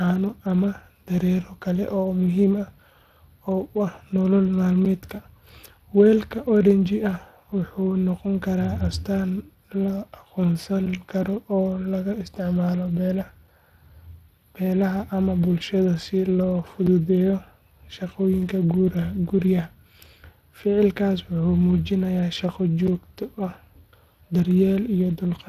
caano ama dareere kale oo muhiim u ah nolol maalmeedka. Weelka oranji ah wuxuu noqon karaa astaan la aqoonsan karo oo laga isticmaalo beelaha ama bulshada si loo fududeeyo shaqooyinka guryaha. Ficilkaas wuxuu muujinayaa shaqo joogto ah, daryeel, iyo dulqaad